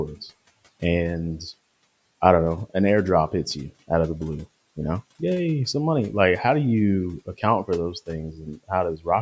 rewards? And I don't know, an airdrop hits you out of the blue, you know? Yay, some money. Like, how do you account for those things and how does